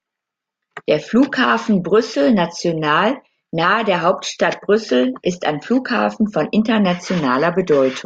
Der Flughafen Brüssel National nahe der Hauptstadt Brüssel ist ein Flughafen von internationaler Bedeutung.